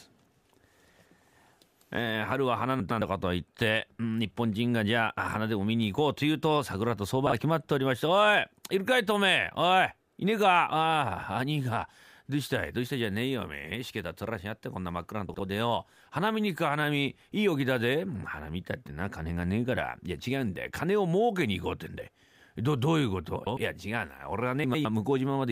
えー、春は花なんてことを言って、うん、日本人がじゃあ花でも見に行こうというと、桜と相場は決まっておりまして、おい、いるかい、とめ、おい、いねえか、ああ、兄が、どうしたい、どうしたいじゃねえよ、め、えしけたつらしやって、こんな真っ暗なとこでよ、花見に行く花見、いいおきだぜ、うん、花見たってな、金がねえから、いや違うんだよ、金を儲けに行こうってんだよ。ど、どういうこといや、違うな。俺はね、今、向島まで